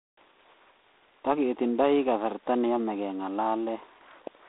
Tiketinye kasarta ne yemei kengalale